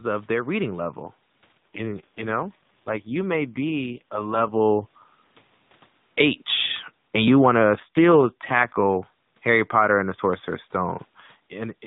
of their reading level. In you know, like you may be a level H and you want to still tackle Harry Potter and the Sorcerer's Stone. And,